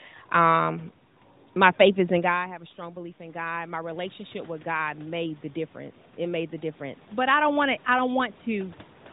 um, my faith is in God. I have a strong belief in God. My relationship with God made the difference. It made the difference. But I don't want to. I don't want to.